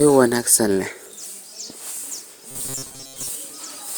wanaagsan leh.